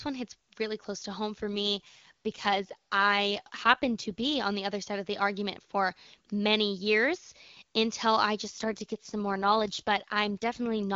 one hits really close to home for me because I happened to be on the other side of the argument for many years until I just started to get some more knowledge. But I'm definitely